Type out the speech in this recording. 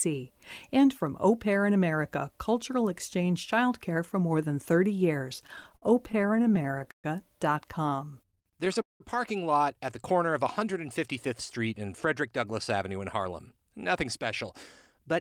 And from Au Pair in America, cultural exchange childcare for more than 30 years, aupairinamerica.com. There's a parking lot at the corner of 155th Street and Frederick Douglass Avenue in Harlem. Nothing special but